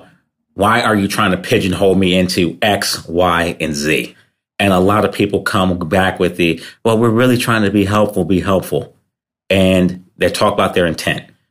why are you trying to pigeonhole me into X, Y, and Z? And a lot of people come back with the, well, we're really trying to be helpful, be helpful. And they talk about their intent.